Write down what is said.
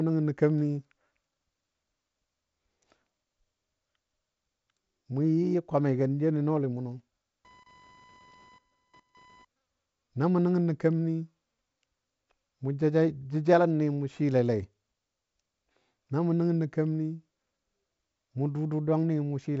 nəngnɔ kəməni mu yɨyɨ kwamigən jənɔ nɔɔli mʊnɔ, namɔ nəngənə keməni, mʊ jaja jəjalənni mʊ swɨlalei namɔ nəngən nə kemənni, mʊ dʊ dʊ dwangni mʊ